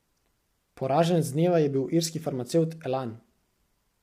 Poraženec dneva je bil irski farmacevt Elan.